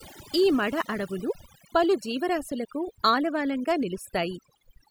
ఈ మడఅడవులు, పలు జీవరాశులకు ఆలవాలంగా నిలుస్తాయి.